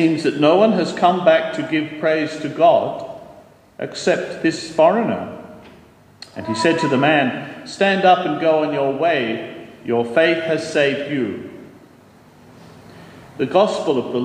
seems that no one has come back to give praise to God. Except this foreigner. And he said to the man, Stand up and go on your way. Your faith has saved you. The gospel of the